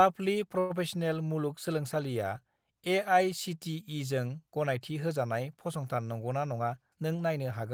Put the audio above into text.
लाभलि professional मुलुग सोलोंसालिआ ए.आइ.सि.टि.इ.जों गनायथि होजानाय फसंथान नंगौना नङा नों नायनो हागोन